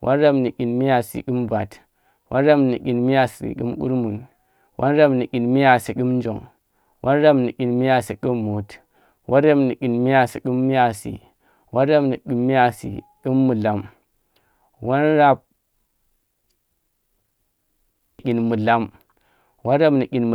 won rab nu dyin miyasi ƙum vat, won rab nu dyin miyasi kum kurmun, won rab nu dyin miyasi kum njong, won rab nu dyin miyasi ƙum mut, won rab nu dyin miyasi ƙum miyasi, won rab nu dyin miyasi ƙum mudlam, won rab nu dyin mudlam won rab nu dyin